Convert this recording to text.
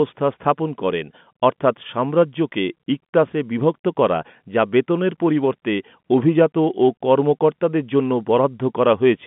ব্যবস্থা স্থাপন করেন। অর্থাৎ সাম্রাজ্যকে ইকতাসে বিভক্ত করা, যা বেতনের পরিবর্তে অভিজাত ও কর্মকর্তাদের জন্য বরাদ্দ করা হয়েছিল।